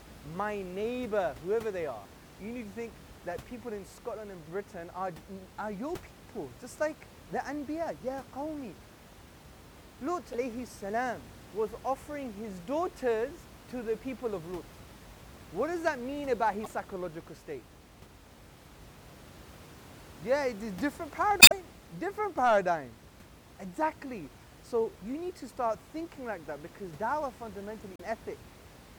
my neighbor, whoever they are. You need to think that people in Scotland and Britain are, are your people, just like the Anbiya, Ya Qawmi. Lut alayhi salam was offering his daughters to the people of Lut. What does that mean about his psychological state? Yeah, it is different paradigm, right? Different paradigm. Exactly. So you need to start thinking like that because dawah fundamentally an ethic.